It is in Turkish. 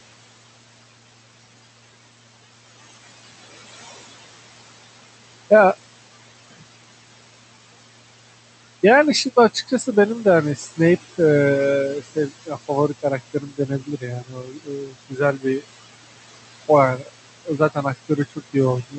Ya yani şimdi açıkçası benim de hani Snape e, sev, ya favori karakterim denebilir yani o e, güzel bir o yani o zaten aktörü çok iyi oynuyor